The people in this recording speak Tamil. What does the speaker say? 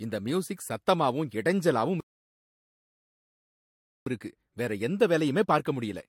இந்த மியூசிக் சத்தமாவும் இடைஞ்சலாவும் இருக்கு. வேற எந்த வேலையுமே பார்க்க முடியல.